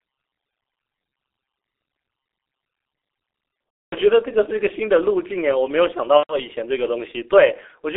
觉得这个是一个新的路径耶，我没有想到以前这个东西。对，我觉